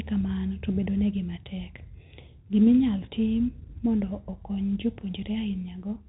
kamano, to bedo negi matek. Giminyalo tim mondo okony jopuonjre aina go,